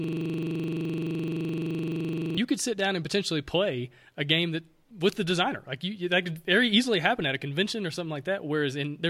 you could sit down and potentially play a game that with the designer. Like you, that could very easily happen at a convention or something like that. Whereas in there's